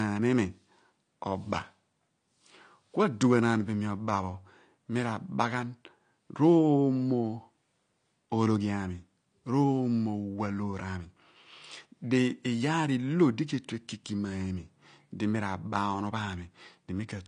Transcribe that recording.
naan imi oba ku adughanaan bi imi oba pho mi r'aba gban r'oomo ologhi aami r'oomo uwaloor ami di iyaar i/lo di ke tue ekikima di mi r'aba ohnu pho ami di mi ka